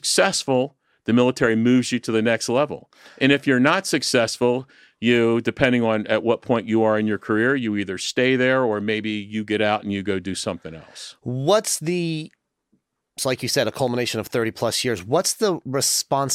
successful, the military moves you to the next level. And if you're not successful, you, depending on at what point you are in your career, you either stay there or maybe you get out and you go do something else. What's the it's like you said, a culmination of 30 plus years. What's the responsibility